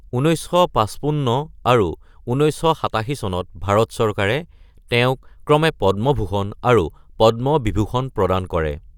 ১৯৫৫ আৰু ১৯৮৭ চনত ভাৰত চৰকাৰে তেওঁক ক্ৰমে পদ্মভূষণ আৰু পদ্ম বিভূষণ প্ৰদান কৰে।